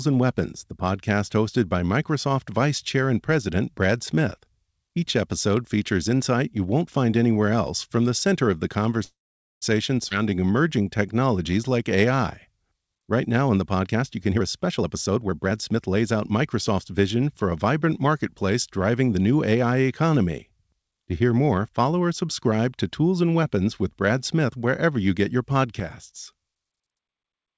and Weapons, the podcast hosted by Microsoft Vice Chair and President Brad Smith. Each episode features insight you won't find anywhere else from the center of the conversation surrounding emerging technologies like AI. Right now on the podcast, you can hear a special episode where Brad Smith lays out Microsoft's vision for a vibrant marketplace driving the new AI economy. To hear more, follow or subscribe to Tools and Weapons with Brad Smith wherever you get your podcasts.